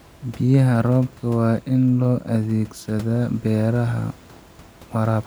Biyaha roobka waa in loo adeegsadaa beeraha waraabka.